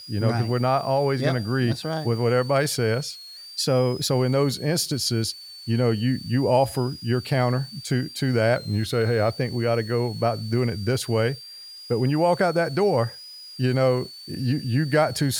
you know, because right. we're not always yep, going to agree right. with what everybody says. So, so in those instances, you know, you you offer your counter to to that, and you say, hey, I think we ought to go about doing it this way. But when you walk out that door, you know, you you got to